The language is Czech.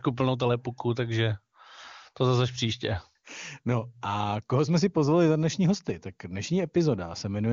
plnou telepuku, takže to zase příště. No a koho jsme si pozvali za dnešní hosty? Tak dnešní epizoda se jmenuje